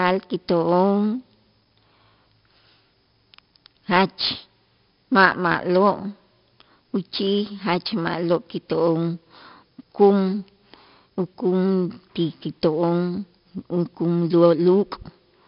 kito'on jach ma' ma'lo' uchij jach ma'lo' kito'on kum ukum ti kito'on ukum lo luk',